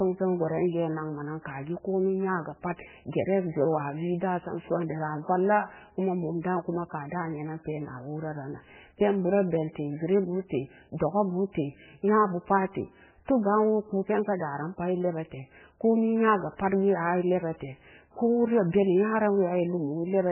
tog-tog gu ran gee nakme nen ka kee komai ya ga pat jeren je wa wee dasam su'uan daran a valla ku ma mum da ku ma ka da yee nen pee na wora ran nan pen bu re ben tee veree bu tee doka bu tee nya bu pat ree tee tot ba wo ku ka, pee na-na da ran pat a lee bee tee komai nya ga pat e lee bee tee ko a beni nya ran watan pat e lebee